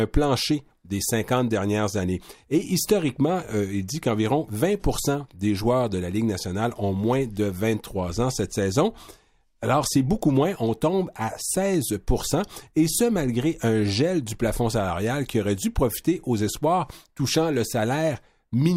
plancher des 50 dernières années. Et historiquement, il dit qu'environ 20 des joueurs de la Ligue nationale ont moins de 23 ans cette saison. Alors, c'est beaucoup moins. On tombe à 16 et ce, malgré un gel du plafond salarial qui aurait dû profiter aux espoirs touchant le salaire